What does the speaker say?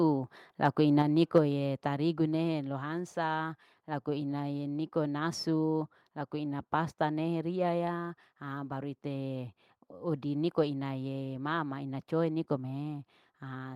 laku ina nikoe tarigu nehe lohansa laku inae niko nasu. laku ina pasta nehe ria ya aa baru ite odi niko inae mama ina coe nikome aa